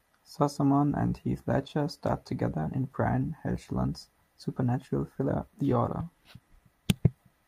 Sossamon and Heath Ledger starred together in Brian Helgeland's supernatural thriller "The Order".